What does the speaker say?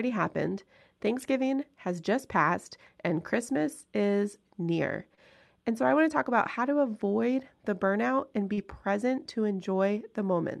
happened, Thanksgiving has just passed, and Christmas is near. And so I want to talk about how to avoid the burnout and be present to enjoy the moments.